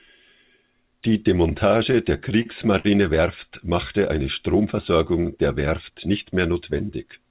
Die Demontage der Kriegsmarinewerft machte eine Stromversorgung der Werft nicht mehr notwendig.